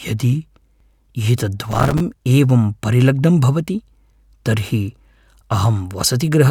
यदि एतत् द्वारम् एवं परिलग्नं भवति तर्हि अहं वसतिगृहस्य